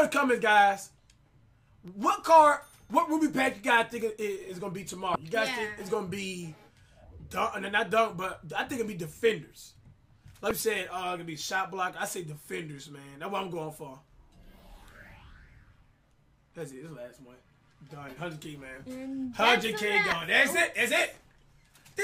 in the comments, guys. What card, what Ruby pack you guys think is going to be tomorrow? You guys yeah. think it's going to be dunk, and uh, not dunk, but I think it'll be defenders. Let me say oh, Uh, it'll be shot block. I say defenders, man. That's what I'm going for. That's it. This last one. Done. 100K, man. 100K mm, gone. That's it. That's it.